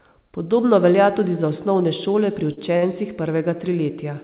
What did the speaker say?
Podobno velja tudi za osnovne šole pri učencih prvega triletja.